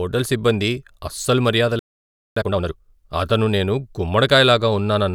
Hotel సిబ్బంది అస్సలు మర్యాద లేకుండా ఉన్నారు. అతను నేను గుమ్మడికాయ లాగా ఉన్నానన్నాడు.